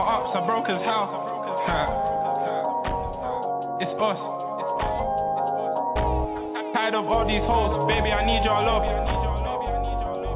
My ups are broke as hell. It's us. Tired of all these hoes, baby, I need your love.